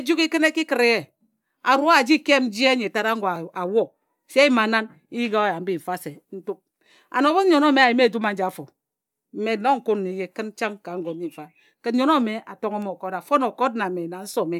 ejughi kǝn e ki kǝt ye a rua a ji kep nje nyi tat ago a wo se n yima nan n yighi oyo mbi mfa se n tup an ebhu nnyen ome a yimi ejum aji afo mme nong n kun na eye kǝn chang ka ngun nyi mfa. Ken nnyen ome a tonghǝm m okot a fon okot na nse ome